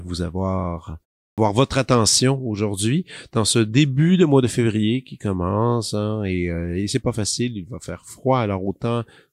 vous avoir d'avoir votre attention aujourd'hui dans ce début de mois de février qui commence hein, et, euh, et c'est pas facile, il va faire froid alors autant